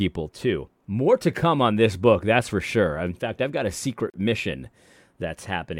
people too. More to come on this book, that's for sure. In fact, I've got a secret mission that's happening